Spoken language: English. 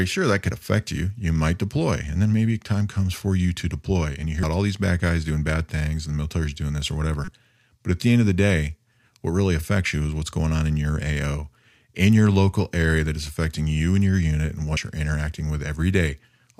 sure, that could affect you. You might deploy, and then maybe time comes for you to deploy, and you hear about all these bad guys doing bad things, and the military's doing this or whatever. But at the end of the day, what really affects you is what's going on in your AO, in your local area that is affecting you and your unit and what you're interacting with every day.